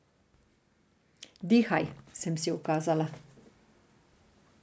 Dihaj, sem si ukazala.